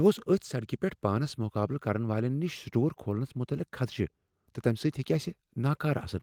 اوس اتھۍ سڑکہ پیٹھ پانس مقابلہٕ کرن والین نشی سٹور کھولنس متعلق خدشہٕ تہٕ تمہ سۭتۍ ہیٚکہ اسہ ناکارٕہ اثر